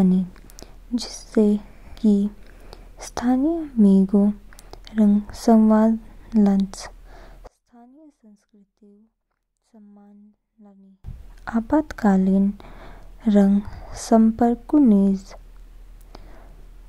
लानच जिससे कि स्थानीय मिगौ रंग संवाद लानच। स्थानीय संस्कृति ऊ सम्मान लानि। आपातकालीन रंग संर्पक ऊ निज।